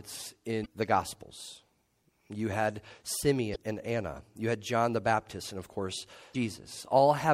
in the Gospels. You had Simeon and Anna. You had John the Baptist, and of course, Jesus, all